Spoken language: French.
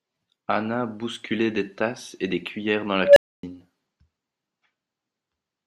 Anna bousculait des tasses et des cuillères dans la cuisine.